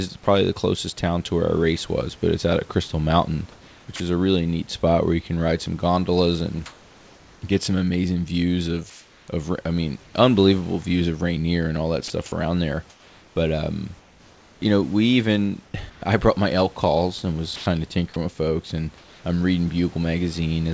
is probably the closest town to where our race was, but it's out at Crystal Mountain, which is a really neat spot where you can ride some gondolas and get some amazing views of of I mean unbelievable views of Rainier and all that stuff around there. But um, you know, we even I brought my elk calls and was kind of tinkering with folks, and I'm reading Bugle magazine as